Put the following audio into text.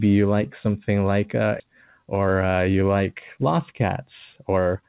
you like something like uh, or uh, you like Lothcats or